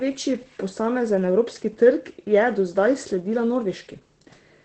največji posamezen evropski trg, je do zdaj sledila Norveški.